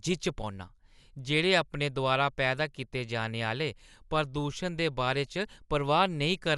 जिच्च पौन्नां जेह्ड़े अपने द्वारा पैदा कीते जाने आह्‌ले प्रदूशन दे बारे च परवाह् नेईं